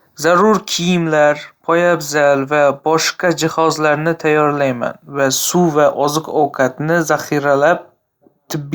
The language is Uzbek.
Zarur kiyimlar, poyabzal va boshqa jihozlarni tayyorlayman. Suv va oziq-ovqatni zaxiralab,